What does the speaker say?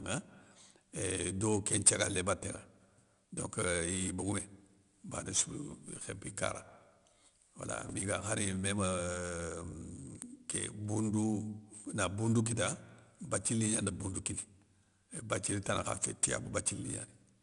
ŋa do kén nthiagalé baténŋa donc i bogoumé, banéssou khémpi ikara, wala miga khar mémeuuh, boundou na boundou kita, bathily ni gnande boundou kiniye, bathily tane kha fé tiyabou bathily ni gnani,